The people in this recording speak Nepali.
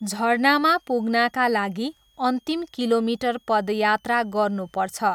झरनामा पुग्नाका लागि अन्तिम किलोमिटर पदयात्रा गर्नुपर्छ।